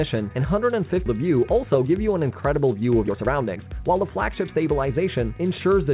and 155 of view also give you an incredible view of your surroundings, while the flagship stabilization ensures that